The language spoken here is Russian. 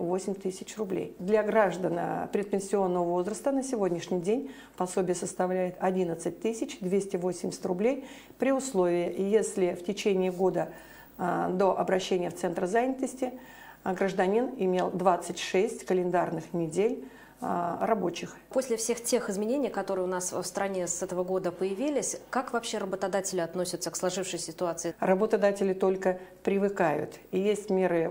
8000 рублей. Для граждан а, предпенсионного возраста на сегодняшний день пособие составляет 11 280 рублей при условии, если в течение года а, до обращения в Центр занятости гражданин имел 26 календарных недель а, рабочих. После всех тех изменений, которые у нас в стране с этого года появились, как вообще работодатели относятся к сложившейся ситуации? Работодатели только привыкают. И есть меры,